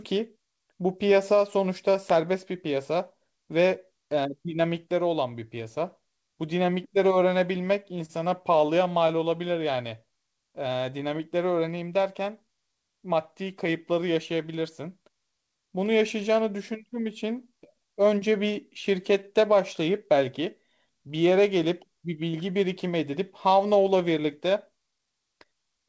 ki bu piyasa sonuçta serbest bir piyasa ve e, dinamikleri olan bir piyasa. Bu dinamikleri öğrenebilmek insana pahalıya mal olabilir yani. E, dinamikleri öğreneyim derken maddi kayıpları yaşayabilirsin. Bunu yaşayacağını düşündüğüm için önce bir şirkette başlayıp belki bir yere gelip bir bilgi birikimi edinip Havnao'la birlikte